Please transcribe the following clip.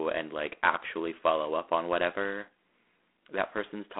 and like actually follow up on whatever that person's